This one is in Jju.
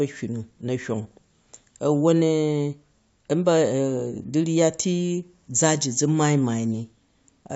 ahwu nu na twong awwan u amba, dwuyya ti za ji zu nnaai-u naal ni